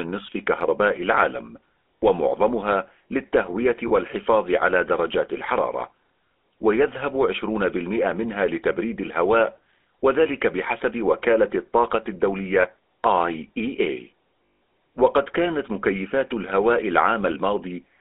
من نصف كهرباء العالم ومعظمها للتهويه والحفاظ على درجات الحراره ويذهب 20% منها لتبريد الهواء وذلك بحسب وكالة الطاقة الدولية IEA. إيه. وقد كانت مكيفات الهواء العام الماضي